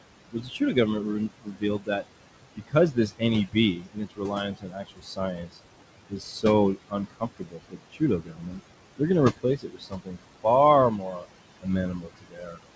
was the Trudeau government re- revealed that because this NEB and its reliance on actual science is so uncomfortable for the Trudeau government, they're going to replace it with something far more amenable to their